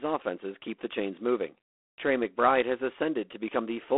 offenses keep the chains moving. Trey McBride has ascended to become the focal